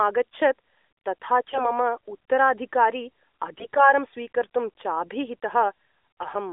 आगच्छत्, तथा च मम उत्तराधिकारी अधिकारं स्वीकर्तुं चाभिहितः, अहं